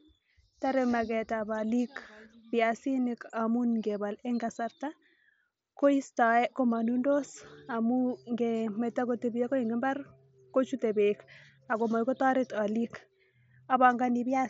Tore magetab olik biasinik amun ingebol en kasarta kamanundos amu ngemeto kotebi agoi eng imbar kochute beek ago makoi kotaret olik. Abangani